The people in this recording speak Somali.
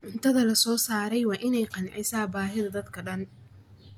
Cuntada la soo saaray waa in ay qancisaa baahida dadka oo dhan.